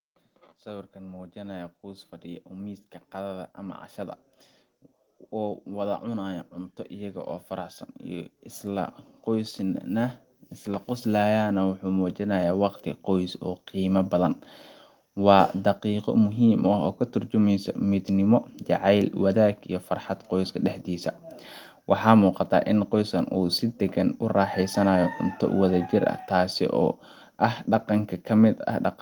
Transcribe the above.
Sawirka muujinaya qoys fadhiya miiska qadada ama cashada, oo wada cunaya cunto iyaga oo faraxsan oo isla qoslayana, wuxuu muujinayaa waqti qoys ee qiimaha badan. Waa daqiiqado muhim ah oo ka tarjumaya midnimo, jacayl, wadaag, iyo farxad qoyska dhexdiisa ah. Waxa muuqata in qoyska uu si degan ugu raaxeysanayo cunto wada jir ah, taas oo ah dhaqan ka mid ah